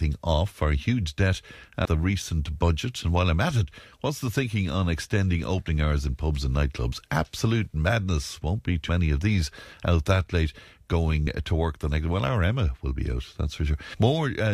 off, our huge debt at the recent budget. And while I'm at it, what's the thinking on extending opening hours in pubs and nightclubs? Absolute madness. Won't be too many of these out that late going to work the next. Well, our Emma will be out, that's for sure. More uh,